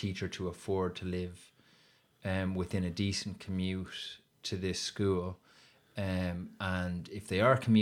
teacher to afford to live um, within a decent commute to this school. Um, and if they are commuting